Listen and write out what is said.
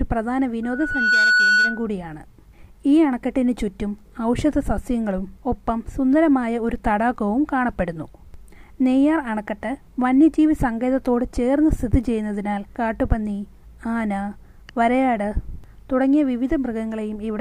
പ്രധാന വിനോദസഞ്ചാര കേന്ദ്രം കൂടിയാണ് ഈ അണക്കെട്ടിന് ചുറ്റും ഔഷധ സസ്യങ്ങളും ഒപ്പം സുന്ദരമായ ഒരു തടാകവും കാണപ്പെടുന്നു നെയ്യാർ അണക്കെട്ട് വന്യജീവി സങ്കേതത്തോട് ചേർന്ന് സ്ഥിതി ചെയ്യുന്നതിനാൽ കാട്ടുപന്നി ആന വരയാട് തുടങ്ങിയ വിവിധ മൃഗങ്ങളെയും ഇവിടെ